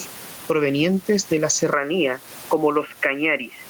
provenientes de la serranía como los Cañaris.